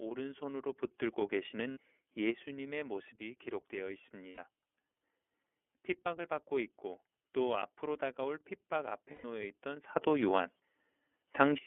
오른손으로 붙들고 계시는 예수님의 모습이 기록되어 있습니다. 핍박을 받고 있고 또 앞으로 다가올 핍박 앞에 놓여 있던 사도 요한. 당시의